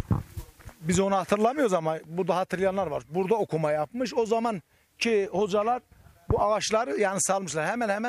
biz onu hatırlamıyoruz ama burada hatırlayanlar var. Burada okuma yapmış. O zaman ki hocalar bu ağaçları yani salmışlar. Hemen hemen